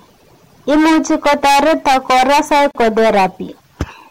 Imuchi kotoret kora psychotherapy